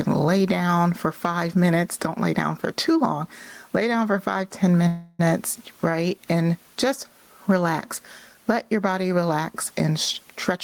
can lay down for five minutes. Don't lay down for too long. Lay down for five, ten minutes, right? And just relax. Let your body relax and stretch